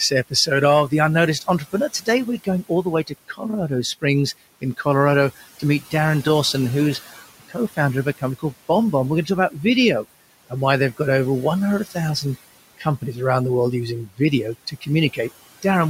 episode of The Unnoticed Entrepreneur. Today we're going all the way to Colorado Springs in Colorado to meet Darin Dawson, who's the co-founder of a company called BombBomb. Bomb. We're going to talk about video and why they've got over 100,000 companies around the world using video to communicate. Darin,